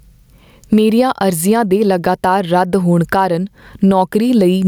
ਮੇਰੀਆਂ ਅਰਜ਼ੀਆਂ ਦੇ ਲਗਾਤਾਰ ਰੱਦ ਹੋਣ ਕਾਰਨ ਨੌਕਰੀ ਲਈ